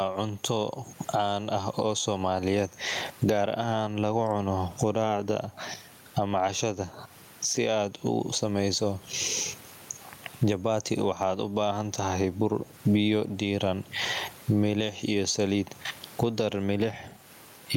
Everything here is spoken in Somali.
cunto caan ah oo Soomaaliyeed, gaar ahaan lagu cuno quraacda ama cashada. Si aad u samayso chapati, waxaad u baahantahay bur, biyo diirran, milix, iyo saliid. Ku dar milix